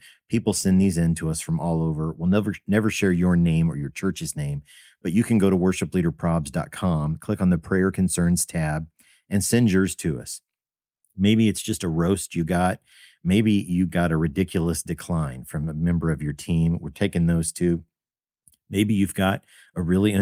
People send these in to us from all over. We'll never never share your name or your church's name, but you can go to worshipleaderprobs.com, click on the prayer concerns tab and send yours to us. Maybe it's just a roast you got Maybe you got a ridiculous decline from a member of your team. We're taking those two. Maybe you've got a really